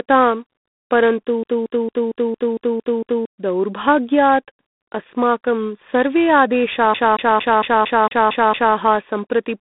क्षम्यताम्, परन्तु दौर्भाग्यात् अस्माकं सर्वे आदेशाः सम्प्रति